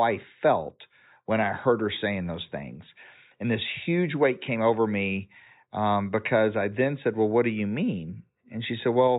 I felt when I heard her saying those things. And this huge weight came over me um, because I then said, Well, what do you mean? And she said, Well,